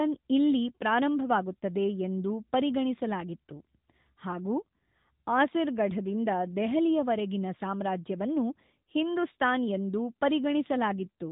ಇಲ್ಲಿ ಪ್ರಾರಂಭವಾಗುತ್ತದೆ ಎಂದು ಪರಿಗಣಿಸಲಾಗಿತ್ತು ಹಾಗು ಆಸಿರ್ಗಢದಿಂದ ದೆಹಲಿಯವರೆಗಿನ ಸಾಮ್ರಾಜ್ಯವನ್ನು ಹಿಂದೂಸ್ತಾನ್ ಎಂದು ಪರಿಗಣಿಸಲಾಗಿತ್ತು.